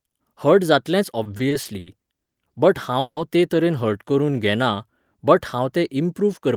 Hurt जातलेंच obviously. But हांव ते तरेन हर्ट करून घेना, बट हांव तें इम्प्रूव्ह